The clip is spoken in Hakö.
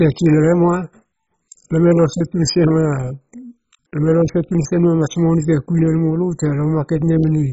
tsinera emoa lam e lol so tun senma mats moni te kui nen mulu tsa lu e market ne men i